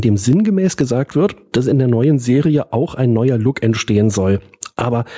dem sinngemäß gesagt wird, dass in der neuen Serie auch ein neuer Look entstehen soll. Aber